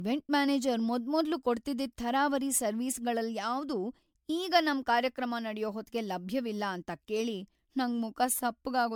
Event manager ಮೊದ್ಮೊದ್ಲು ಕೊಡ್ತಿದ್ದಿದ್ ಥರಾವರಿ ಸರ್ವಿಸ್‌ಗಳಲ್ಯಾವ್ದೂ ಈಗ ನಮ್ ಕಾರ್ಯಕ್ರಮ ನಡ್ಯೋ ಹೊತ್ಗೆ ಲಭ್ಯವಿಲ್ಲ ಅಂತ ಕೇಳಿ ನಂಗ್ ಮುಖ ಸಪ್ಪಗಾಗೋಯ್ತು.